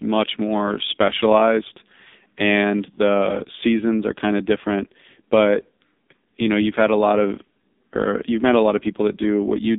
much more specialized, and the seasons are kind of different. But, you know, you've had a lot of, or you've met a lot of people that do what you